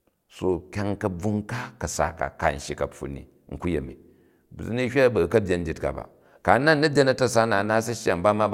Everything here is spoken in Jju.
So kyang, ka̱bvung ka, ka̱sa ka ka n shyi kapfun in n thuyenni. Zi in hywa di bu u ka̱byen njit ka ba. Ku a nat u nabyen a̱ta̱sa na a naat si shya, mba ma